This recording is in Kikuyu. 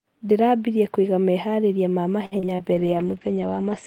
Ndĩrambirie kũiga mehareria ma mahenya mbere ya mũthenya wa